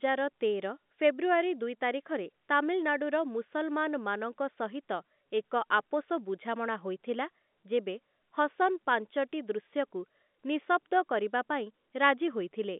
ତେର, ଫେବୃଆରୀ ଦୁଇ ତାରିଖରେ ତାମିଲନାଡ଼ୁର ମୁସଲମାନମାନଙ୍କ ସହିତ ଏକ ଆପୋଷ ବୁଝାମଣା ହୋଇଥିଲା, ଯେବେ ହସନ୍ ପାଞ୍ଚଟି ଦୃଶ୍ୟକୁ ନିଃଶବ୍ଦ କରିବା ପାଇଁ ରାଜି ହୋଇଥିଲେ ।